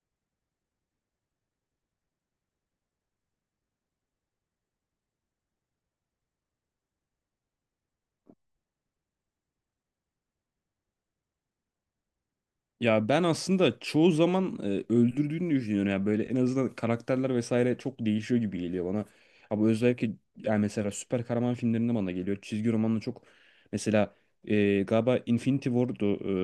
Ya ben aslında çoğu zaman e, öldürdüğünü düşünüyorum ya böyle en azından karakterler vesaire çok değişiyor gibi geliyor bana. Ama özellikle yani mesela süper kahraman filmlerinde bana geliyor. Çizgi romanla çok mesela e, galiba Infinity War'du